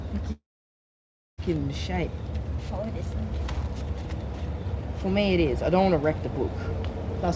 in shape. this one. For me, it is. I don't want to wreck the book. Plus,